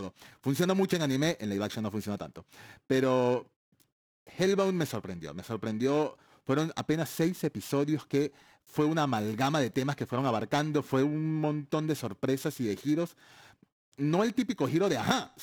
todo. Funciona mucho en anime, en live action no funciona tanto. Pero Hellbound me sorprendió, me sorprendió. Fueron apenas seis episodios que fue una amalgama de temas que fueron abarcando, fue un montón de sorpresas y de giros. No el típico giro de ajá,